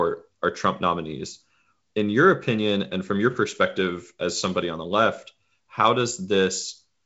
Court are Trump nominees. In your opinion, and from your perspective as somebody on the left, how does this